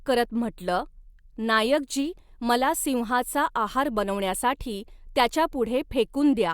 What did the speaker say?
करत म्हटलं, 'नायकजी, मला सिंहाचा आहार बनवण्यासाठी त्याच्यापुढे फेकून द्या!